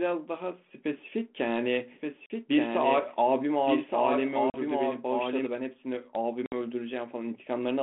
biraz daha spesifikken hani Birisi a- abim a- alemi öldürdü beni bağışladı ben hepsini abimi öldüreceğim falan intikamlarını